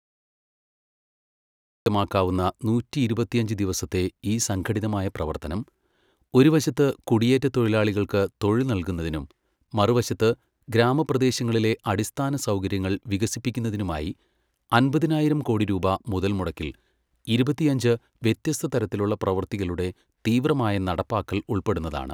പ്രാവർത്തികമാക്കാവുന്ന നൂറ്റിയിരുപത്തഞ്ച് ദിവസത്തെ ഈ സംഘടിതമായ പ്രവർത്തനം, ഒരു വശത്ത് കുടിയേറ്റ തൊഴിലാളികൾക്ക് തൊഴിൽ നല്കുന്നതിനും മറുവശത്ത് ഗ്രാമപ്രദേശങ്ങളിലെ അടിസ്ഥാന സൗകര്യങ്ങൾ വികസിപ്പിക്കുന്നതിനുമായി അൻപതിനായിരം കോടി രൂപാ മുതല്മുടക്കിൽ ഇരുപത്തിയഞ്ച് വ്യത്യസ്തതരത്തിലുള്ള പ്രവൃത്തികളുടെ തീവ്രമായ നടപ്പാക്കൽ ഉൾപ്പെടുന്നതാണ്.